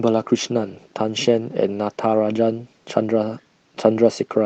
Balakrishnan Tan Shen and Natarajan Chandra Chandrasekaran